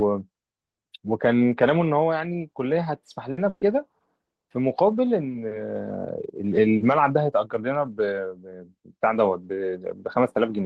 وكان كلامه ان هو يعني الكليه هتسمح لنا بكده في مقابل ان آه، ال- الملعب ده هيتأجر لنا ب ب- بتاع دوت ب 5000 جنيه